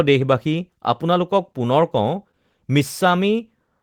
দেশবাসী, আপোনালোকক পুনৰ কওঁ, মিচ্ছামী